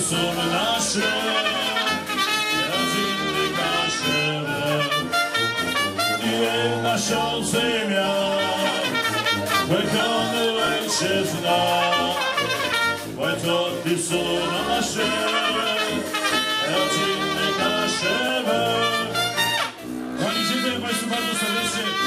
są nasze, rodzinny kaszeler. Nie ma szansy miar, wykonywać się zna. Metody są nasze, rodzinny kaszeler. Kochani, dziękuję Państwu bardzo serdecznie.